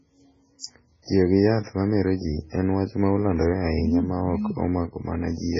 Tiyo gi yath ma mero ji en wach ma olandore ahinya ma ok omako mana ji